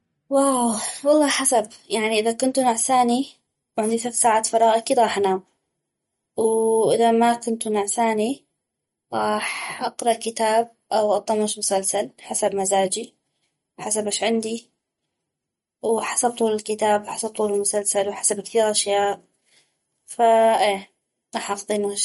واو والله حسب يعني اذا كنتو نعساني وعندي ثث ساعات فراغ اكيد غاح أنام واذا ما كنتو نعساني غاح اقرا كاتب او اطمش مسلسل حسب مزاجي حسب اش عندي وحسب طول الكتاب وحسب طول المسلسل وحسب كثيغ أشياء ف اي غاح اقضينو